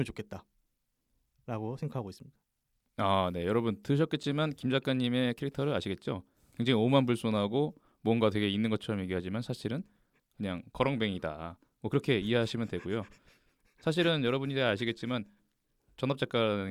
좋겠다라고 생각하고 있습니다. 아, 네. 여러분 드셨겠지만 김 작가님의 캐릭터를 아시겠죠? 굉장히 오만불손하고 뭔가 되게 있는 것처럼 얘기하지만 사실은 그냥 거렁뱅이다. 뭐 그렇게 이해하시면 되고요. 사실은 여러분이 다 아시겠지만 전업 작가라는